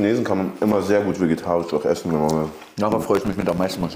Chinesen kann man immer sehr gut vegetarisch auch essen. Wenn man will. Nachher freue ich mich mit am meisten mal schon.